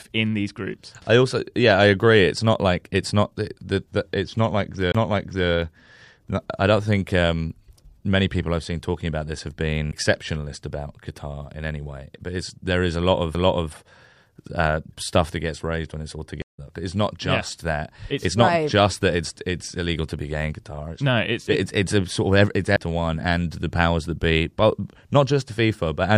in these groups. I also yeah, I agree. It's not like it's not the, the, the it's not like the. I don't think um, many people I've seen talking about this have been exceptionalist about Qatar in any way, but there is a lot of uh, stuff that gets raised when it's all together. It's not just yeah. that. It's, it's not right. just that it's it's illegal to be gay in Qatar. It's, no, it's it's, it's a sort of ev- it's into one, and the powers that be, but not just FIFA, but as